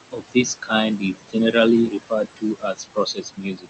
of this kind is generally referred to as process music.